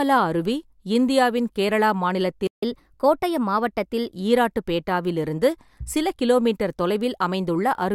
அருவி இந்தியாவின் கேரளா மாநிலத்தில் கோட்டயம் மாவட்டத்தில் ஈராட்டுபேட்டாவிலிருந்து சில கிலோமீட்டர் தொலைவில் அமைந்துள்ள